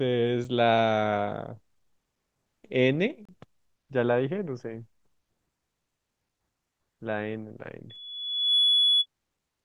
entonces la N, ya la dije, no sé. La N, la N.